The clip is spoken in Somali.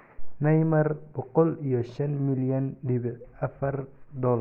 Neymar boqol iyo shan milyan dibic afar dolar